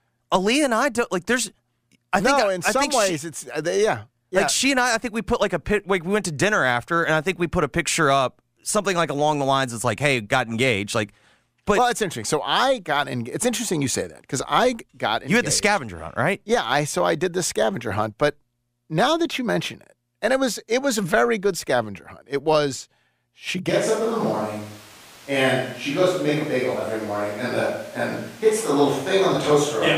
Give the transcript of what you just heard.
Aaliyah and I don't like. There's, I think. No, I, in I some ways, she, it's uh, they, yeah, yeah. Like she and I, I think we put like a pit. Like we went to dinner after, and I think we put a picture up, something like along the lines. It's like, hey, got engaged. Like, but well, it's interesting. So I got in. It's interesting you say that because I got engaged. you had the scavenger hunt, right? Yeah, I so I did the scavenger hunt. But now that you mention it, and it was it was a very good scavenger hunt. It was she gets up in the morning and she goes to make a bagel every morning and the and hits the little thing on the toaster oven